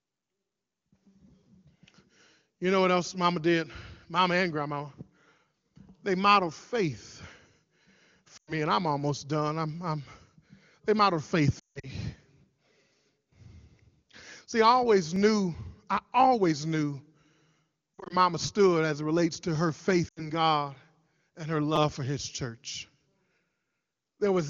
You know what else Mama did? Mama and Grandma. They modeled faith for me, and I'm almost done. I'm, I'm, they modeled faith for me. See, I always knew, I always knew where Mama stood as it relates to her faith God and her love for His church. There was